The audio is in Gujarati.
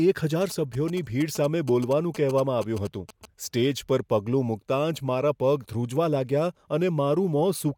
એક હજાર સભ્યોની ભીડ સામે બોલવાનું કહેવામાં આવ્યું હતું. સ્ટેજ પર પગલું મૂકતા જ મારા પગ ધ્રૂજવા લાગ્યા અને મારું મોં